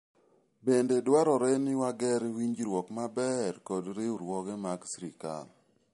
bende dwarore ni wager winjruok maber kod riwruoge mag sirikal